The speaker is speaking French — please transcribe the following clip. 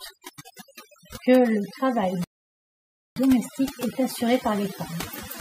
que le travail domestique est assurée par les femmes.